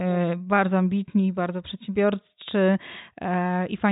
E, bardzo ambitni, bardzo przedsiębiorczy e, i fajny